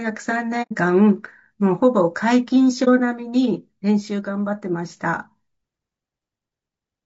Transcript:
学3年間、もうほぼ皆勤賞並みに練習頑張ってました。